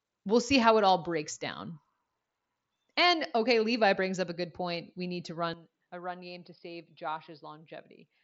we'll see how it all breaks down. And okay, Levi brings up a good point. We need to run a run game to save Josh's longevity.